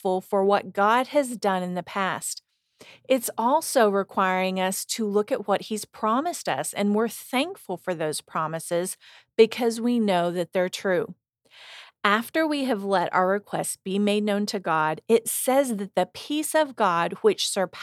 for what God has done in the past. It's also requiring us to look at what He's promised us, and we're thankful for those promises because we know that they're true. After we have let our requests be made known to God, it says that the peace of God, which